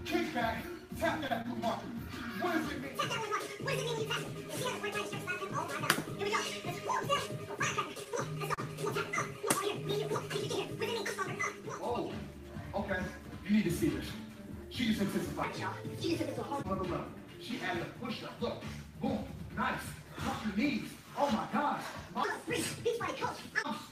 Kick back, tap that blue marker. What does it mean? Tap that blue marker. What does it mean you tap it? If you got the 49 shirt last time, oh my god. Here we go. Let's, woo, Steph. Come on, let's go. Come on, tap. come on, here. Me and you, come on. Oh, okay. You need to see this. She just intensified. Y'all. She just took it to a whole other level. She added a push-up. Look, boom, nice. Tuck your knees. Oh my God. coach. I'm